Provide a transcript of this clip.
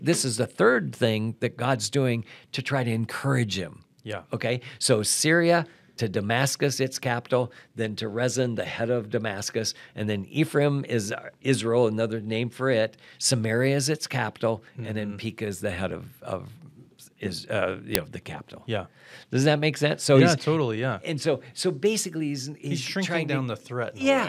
this is the third thing that God's doing to try to encourage him. Yeah. Okay. So Syria, to Damascus, its capital, then to Rezin, the head of Damascus, and then Ephraim is Israel, another name for it. Samaria is its capital, mm-hmm. and then mm-hmm. Pekah is the head of, of is uh, you know the capital. Yeah. Does that make sense? So yeah, totally. Yeah. And so so basically he's he's, he's shrinking down to, the threat. yeah,